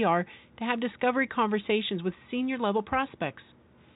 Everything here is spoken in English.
to have discovery conversations with senior level prospects.